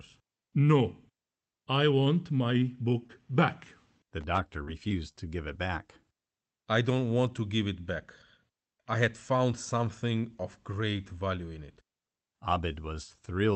No. I want my book back. The doctor refused to give it back. I don't want to give it back. I had found something of great value in it. Abed was thrilled